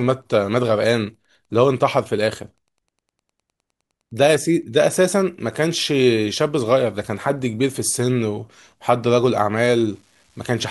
مات مات غرقان اللي هو انتحر في الاخر ده يا سي... ده اساسا ما كانش شاب صغير ده كان حد كبير في السن وحد رجل اعمال ما كانش